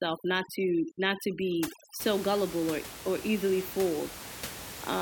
not to not to be so gullible or or easily fooled.